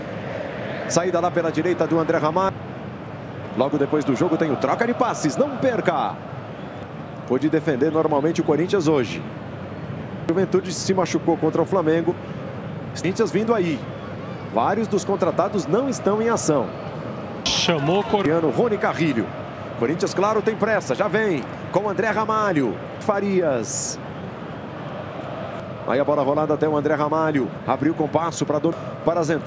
Saída lá pela direita do André Ramalho. Logo depois do jogo tem o troca de passes, não perca! Pôde defender normalmente o Corinthians hoje. Juventude se machucou contra o Flamengo. Corinthians vindo aí. Vários dos contratados não estão em ação. Chamou o coreano Rony Carrilho. Corinthians, claro, tem pressa, já vem. Com André Ramalho. Farias. Aí a bola rolada até o André Ramalho. Abriu o compasso para, do... para as